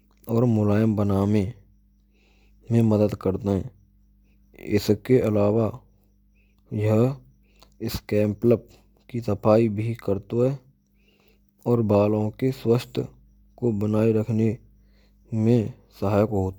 aur mulayam baname main madad krten hai. Iske alawa yha scamplup ki safai bhi krto ha aur balon ke swasthya ko banae rakhne mein sahayak hoto